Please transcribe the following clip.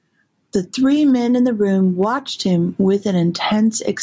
The three men in the room watched him with an intense